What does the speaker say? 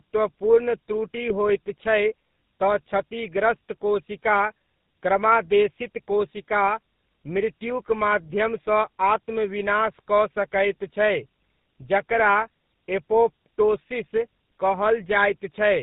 महत्वपूर्ण त्रुटि होइत छै तँ क्षतिग्रस्त कोशिका क्रमादेशित कोशिका मृत्युक माध्यमसँ आत्म विनाश कऽ सकैत छै जकरा एपोप्टोसिस कहल जाइत छै।